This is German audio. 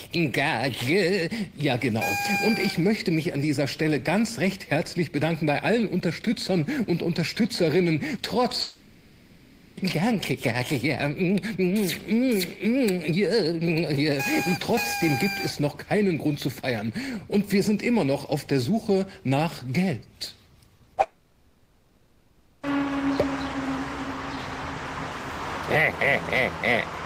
Gage? Ja, genau. Und ich möchte mich an dieser Stelle ganz recht herzlich bedanken bei allen Unterstützern und Unterstützerinnen. Trotzdem, danke, Gage. ja. Mm, mm, mm, ja, ja. Trotzdem gibt es noch keinen Grund zu feiern. Und wir sind immer noch auf der Suche nach Geld.